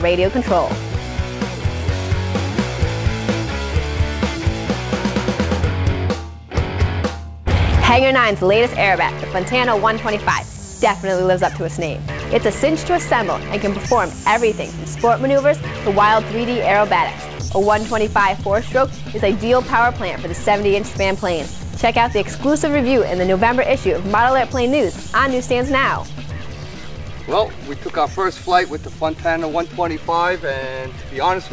radio control. Hangar 9's latest aerobat, the Funtana 125, definitely lives up to its name. It's a cinch to assemble and can perform everything from sport maneuvers to wild 3D aerobatics. A 125 four-stroke is ideal power plant for the 70-inch span plane, Check out the exclusive review in the November issue of Model Airplane News on newsstands now. Well, we took our first flight with the Funtana 125, and to be honest